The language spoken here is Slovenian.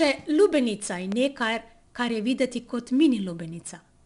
lubenica in nekaj, kar je videti kot mini lubenica?